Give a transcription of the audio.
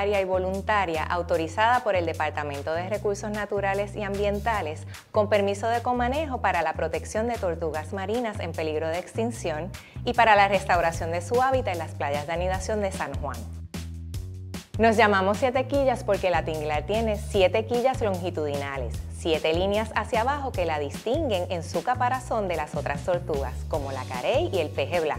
y voluntaria autorizada por el Departamento de Recursos Naturales y Ambientales con permiso de comanejo para la protección de tortugas marinas en peligro de extinción y para la restauración de su hábitat en las playas de anidación de San Juan. Nos llamamos siete quillas porque la tinglar tiene siete quillas longitudinales, siete líneas hacia abajo que la distinguen en su caparazón de las otras tortugas, como la carey y el peje